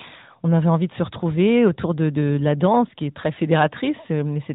on avait envie de se retrouver autour de, la danse qui est très fédératrice, mais euh, c'était